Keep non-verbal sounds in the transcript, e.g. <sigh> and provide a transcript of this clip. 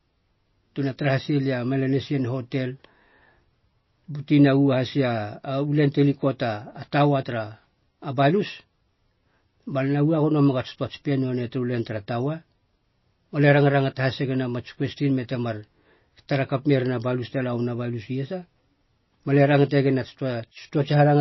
<hesitation> tuna tara hasi lia melanisian hotel <hesitation> tina ua hasia <hesitation> au len ti likota taua tara a balus bal na ua gono meg ats toats pien nonei turu len tara taua balie rangrangata hase gen a mats kuestin, me temar tara kap merian a balus te lauana balus iasa. Bale rangate gen ats toats toats harangata